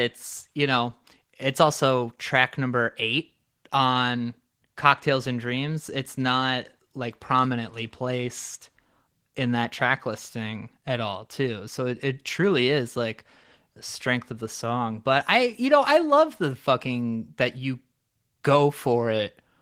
it's you know it's also track number eight on cocktails and dreams it's not like prominently placed in that track listing at all too so it, it truly is like strength of the song. But I, you know, I love the fucking that you go for it